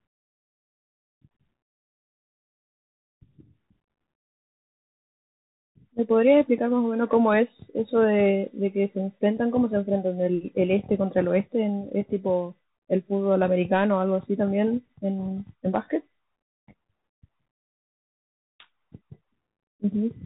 ¿Me podrías explicar más o menos cómo es eso de, de que se enfrentan, cómo se enfrentan el, el este contra el oeste? En, ¿Es tipo el fútbol americano o algo así también en, en básquet? Ujú,